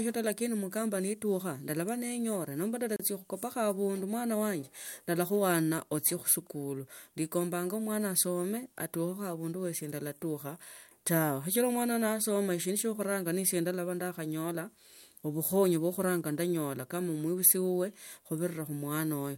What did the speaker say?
taa lakini mukamba nitukha ndaba ninyone nomba ndachia kukhopakho abundu mwana wanje kala khuana ochie khusikuli ndikombanga omwana asome atukhe abundu we esia sindatukha tawe sichila omwana aino nasoma shindu shiokhuranga shi esie ndaba ninyone neobukhonya lwa khuranga enyola kama amuibisi wawe khubirira khumwana uyo